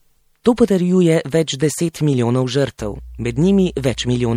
To potrjuje več deset milijonov žrtev, med njimi več milijonov